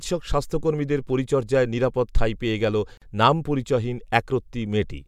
চিকিৎসক স্বাস্থ্যকর্মীদের পরিচর্যায় নিরাপদ ঠাঁই পেয়ে গেল নামপরিচয়হীন একরত্তি মেয়েটি